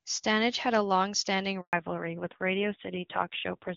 Stannage had a long-standing rivalry with Radio City talk show